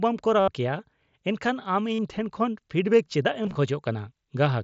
ᱵᱟᱢ ᱠᱚᱨᱟᱣ ᱠᱮᱭᱟ ᱮᱱᱠᱷᱟᱱ ᱟᱢ ᱤᱧ ᱴᱷᱮᱱ ᱠᱷᱚᱱ ᱯᱷᱤᱰᱵᱮᱜ ᱪᱮᱫᱟᱜ ᱮᱢ ᱠᱷᱚᱡ ᱠᱟᱱᱟ ᱾ (ᱜᱟᱦᱟᱠ)